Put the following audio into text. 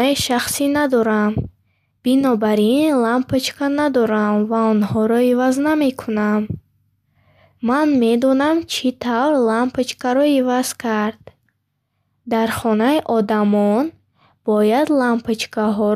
шахсӣ надорам, бинобар ин лампочка надорам ва онҳоро иваз намекунам. Ман медонам чӣ тавр лампочкаро иваз кард. Дар хонаи одамон бояд лампочкаҳоро